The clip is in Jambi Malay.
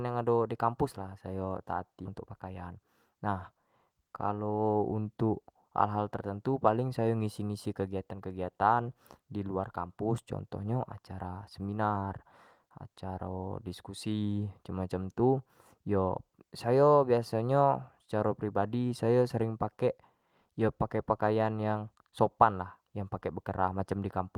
yang ado di kampus lah sayo taati kalau untuk pakaian, kalau untuk hal- hal tertentu, paling sayo ngisi kegiatan- kegiatan di luar kampus, contoh nyo acara seminar acaro diskusi, cam-macam tu yo sayo biaso nyo secari pribadi ayo sering pakek pakian yo yang sopan lah, yang pake bekerah samo kek di kampus,